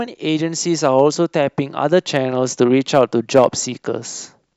agencies are also tapping other channels to reach out to job seekers